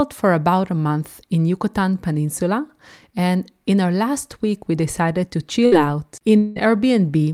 for about a month in Yucatan Peninsula, and in our last week, we decided to chill out in Airbnb